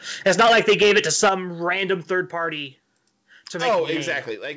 it's not like they gave it to some random third party to make. Oh, exactly. Like